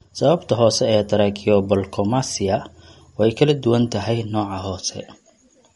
Sababta hoose ee tracheobronchomalacia (TBM) way ku kala duwan tahay nooca hoose.